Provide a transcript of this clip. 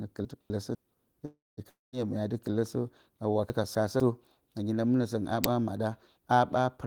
kǝlǝsǝtǝ hye niyǝ mye dɨ kɨlǝsǝ a waka sǝkasǝ́ naginda mɨna sǝngnín a ba maɗa a ɓa